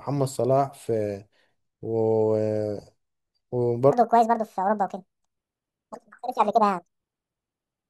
محمد صلاح في و... وبرضه كويس برضه في اوروبا وكده ما حصلش قبل كده يعني